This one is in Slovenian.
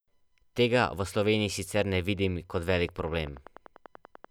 Tega v Sloveniji sicer ne vidim kot velik problem.